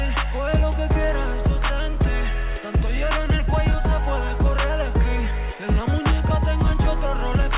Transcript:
coge lo que quieras, eso tante. Tanto hielo en el cuello se puede correr aquí En la muñeca te engancho otro rol